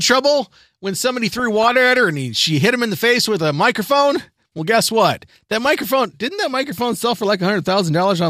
trouble when somebody threw water at her and he, she hit him in the face with a microphone. Well, guess what? That microphone didn't that microphone sell for like $100,000